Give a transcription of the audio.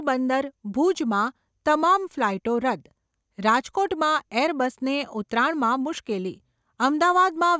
પોરબંદર, ભૂજમાં તમામ ફ્લાઈટો રદ્દ, રાજકોટમાં એરબસને ઉતરાણમાં મૂશ્કેલી, અમદાવાદમાં